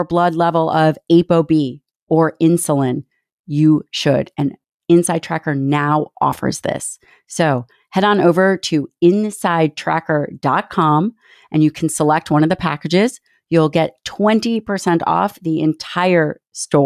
blood level of ApoB or insulin, you should. And Inside Tracker now offers this. So head on over to insidetracker.com and you can select one of the packages. You'll get 20% off the entire store.